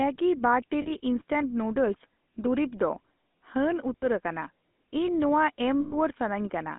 Maggi ᱵᱟᱨ ᱴᱤᱲᱤᱡ instant noodles ᱫᱩᱨᱤᱵᱽ ᱫᱚ ᱦᱟᱹᱱ ᱩᱛᱟᱹᱨ ᱟᱠᱟᱱᱟ, ᱤᱧ ᱱᱚᱣᱟ ᱮᱢ ᱨᱩᱣᱟᱹᱲ ᱥᱟᱹᱱᱟᱧ ᱠᱟᱱᱟ ᱾